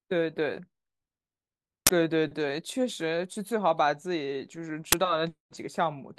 对对对对对，确实是最好把自己就是知道的几个项目